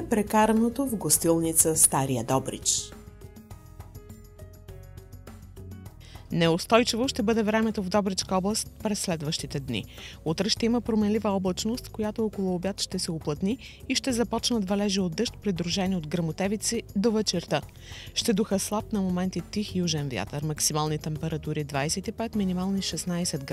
е прекараното в гостилница Стария Добрич. Неустойчиво ще бъде времето в Добричка област през следващите дни. Утре ще има променлива облачност, която около обяд ще се оплътни и ще започнат валежи от дъжд, придружени от грамотевици до вечерта. Ще духа слаб на моменти тих южен вятър. Максимални температури 25, минимални 16